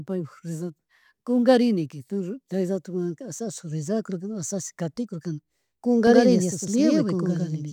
paypuk reshana kungarini kay ratomanka asha asha reshakurkani asha asha carikutka kungarini ashtashi libre kungarini